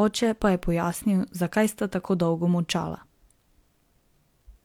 Oče pa je pojasnil, zakaj sta tako dolgo molčala.